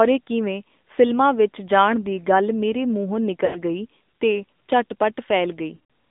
ਕਿਵੇਂ, ਫ਼ਿਲਮਾਂ ਵਿਚ ਜਾਣ ਦੀ ਗੱਲ ਮੇਰੇ ਮੂੰਹੋਂ ਨਿਕਲ ਗਈ, ਤੇ ਝਟਪਟ ਫੈਲ ਗਈ.